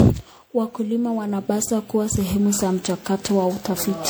Wakulima wanapaswa kuwa sehemu ya mchakato wa utafiti.